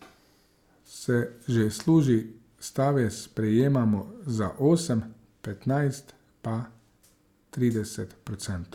se že služi, stave sprejemamo za osem, petnajst pa trideset procentov.